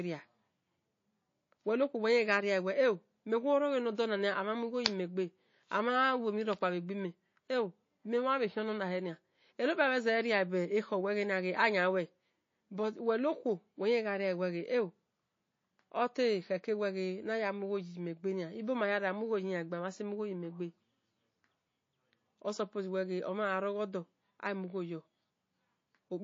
mueria uwo nokhwo ya ghi gha riole mhe wbowo riogodo nia amhan mulgho yime, bimhan bho yan bhe kiona he nia enoheia bhe ze ma riale bhi ekloor say an liue buti uwe no khuo otekhe we naya muelgho yi when egbe nia ibe mhahia, amulgho yi yan gbe buti am yan sa muyi mhe egbe osoppose omha gharioghodor amighoyo